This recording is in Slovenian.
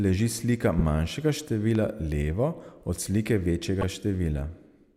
leži slika manjšega števila levo od slike večjega števila.